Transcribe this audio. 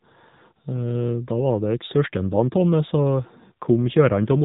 Da var det et søskenbarn tå meg som kom kjørende på